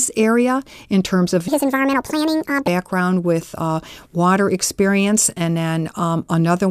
area in terms of his environmental planning uh, background with water experience, and then um, um, another